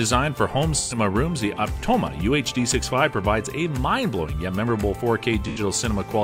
designed for home cinema rooms, the Optoma UHD65 provides a mind blowing yet memorable 4K digital cinema quality